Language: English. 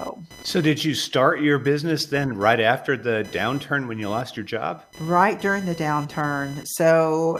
so, so did you start your business then right after the downturn when you lost your job? Right during the downturn. So,